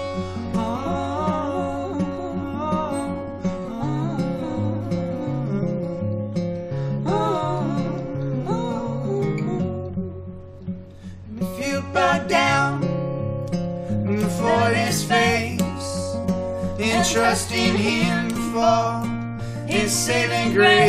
in trusting Him for His saving